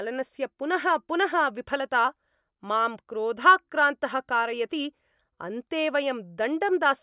पालनस्य पुनः पुनः विफलता मां क्रोधाक्रान्तः कारयति, अन्ते वयं दण्डं